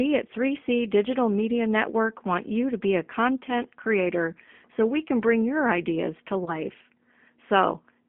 we at 3C Digital Media Network want you to be a content creator so we can bring your ideas to life. So,